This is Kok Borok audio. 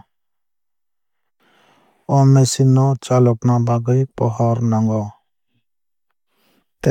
O machine no chalokna bagwui pohor nango